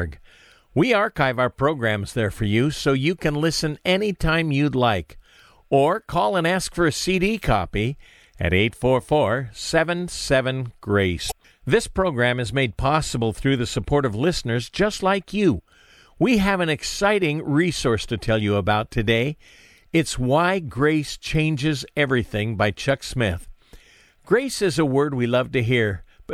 We archive our programs there for you so you can listen anytime you'd like. Or call and ask for a CD copy at 844 77 Grace. This program is made possible through the support of listeners just like you. We have an exciting resource to tell you about today. It's Why Grace Changes Everything by Chuck Smith. Grace is a word we love to hear,